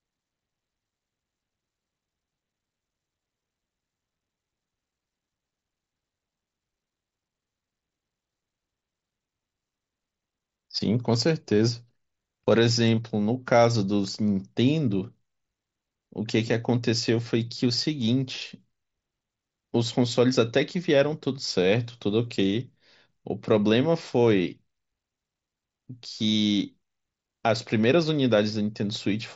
Sim, com certeza. Por exemplo, no caso dos Nintendo, o que que aconteceu foi que o seguinte. os consoles até que vieram tudo certo, tudo ok. O problema foi que as primeiras unidades da Nintendo Switch